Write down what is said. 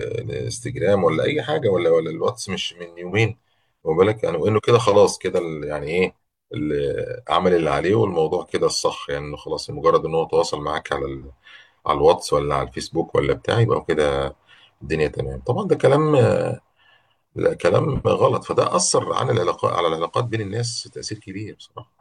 الانستجرام ولا اي حاجه ولا ولا الواتس مش من يومين واخد بالك يعني وانه كده خلاص كده ال- يعني ايه ال- عمل اللي عليه والموضوع كده الصح يعني انه خلاص مجرد ان هو تواصل معاك على ال- على الواتس ولا على الفيسبوك ولا بتاع يبقى كده الدنيا تمام طبعا ده كلام لا كلام غلط فده اثر على العلاقات على العلاقات بين الناس تاثير كبير بصراحه